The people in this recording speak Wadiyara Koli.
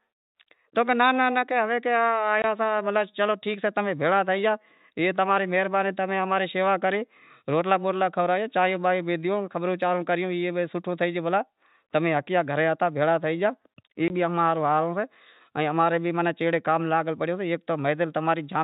تو کہیں ناں ناں ناں ناں ہوے تو آیا ہتا چلو ٹھیک سے تمیں بھیڑا تھئی گیا، اے تماری مہربانی اے تمیں اماری شیوا کری روٹلا باٹلا کھورایا، چانہیوں بانہیوں پیدہیوں، خبروں چاروں کریوں ای او سوٹھو تھئی گیو بھلا تمیں ہکیا گھریں ہتا بھیڑا تھئی گیا اے بھی امارو ہاروں سے ائیں امارے بھی سیڑے کام لاگل پڑیو سے منزل بھی تمام زام